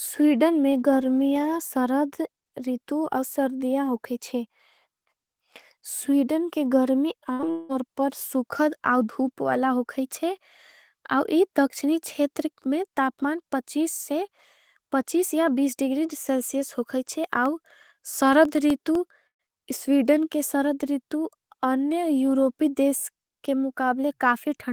स्वीडन में गर्मिया सरध रितु औँ सर्धिया होकेच्छे। स्वीडन के गर्मी आम तोरपर सुखद औँ धूप वाला। होकेच्छे अव इ दक्षणी छेतरिक में तापमान से। या डिग्री सेलसियस होकेच्छे अव सरध रितु। स्वीडन के सरध रितु अन्य यूरोपी देश के मुकाबले। काफी